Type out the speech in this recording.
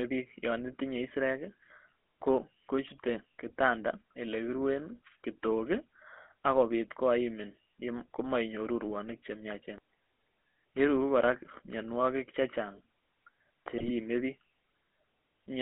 bik yon itinyee isirek kii ko kochute kitanda ele kiruen nii kotok kii akobit koimin komoinyoruu ruonik chemiachen. Iruru koraa mionwoki che chang cheiime bik ,